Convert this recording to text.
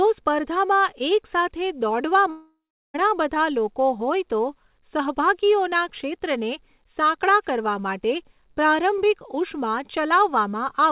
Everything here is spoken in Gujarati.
સ્પર્ધામાં એક સાથે દોડવા ઘણા બધા લોકો હોય તો, સહભાગીઓના ક્ષેત્રને સાંકડા કરવા માટે પ્રારંભિક ઉષ્મા ચલાવવામાં